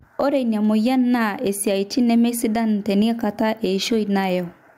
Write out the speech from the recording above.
ore ina mweyian naa isiatin nemesidan teinakata eishoi naayau